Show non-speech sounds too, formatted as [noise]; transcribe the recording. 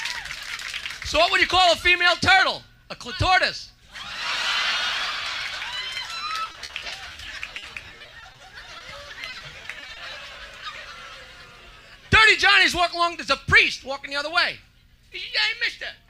[laughs] so what would you call a female turtle? A clitoris. Billy Johnny's walking along, there's a priest walking the other way. He says, Hey, mister,